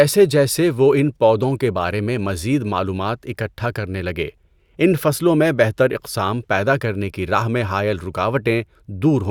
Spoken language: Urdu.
جیسے جیسے وہ اِن پودوں کے بارے میں مزید معلومات اکٹھا کرنے لگے، اِن فصلوں میں بہتر اقسام پیدا کرنے کی راہ میں حائل رکاوٹیں دور